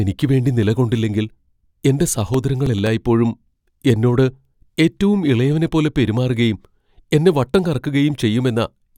എനിക്കുവേണ്ടി നിലകൊണ്ടില്ലെങ്കിൽ, എന്റെ സഹോദരങ്ങൾ എല്ലായ്പ്പോഴും എന്നോട് ഏറ്റവും ഇളയവനെപ്പോലെ പെരുമാറുകയും എന്നെ വട്ടം കറക്കുകയും ചെയ്യുമെന്നാ